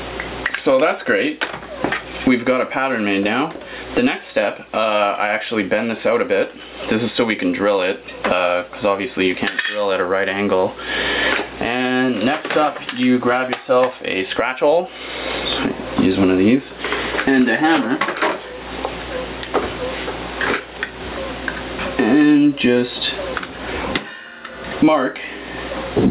So that's great. We've got a pattern made now. The next step, uh, I actually bend this out a bit. This is so we can drill it, because uh, obviously you can't drill at a right angle. And next up, you grab yourself a scratch awl. Use one of these. And a hammer. And just mark